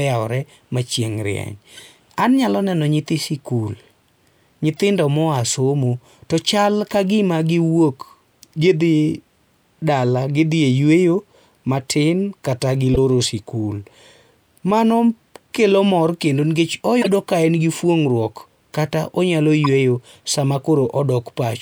oayawore ma chieng' rieny. Anyalo neno nyithi sikul, nyithindo moa somo to chal ka gima giwuok gidhi e yueyi matin kata giloro sikul. To mano kelo mor nikech oyudo ka en gi fuong'ruok kata onyalo yueyo sama koro odok pacho.